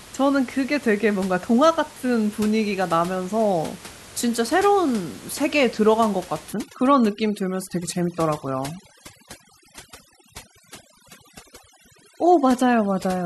저는 그게 되게 뭔가 동화 같은 분위기가 나면서 진짜 새로운 세계에 들어간 것 같은 그런 느낌 들면서 되게 재밌더라고요. 오, 맞아요, 맞아요.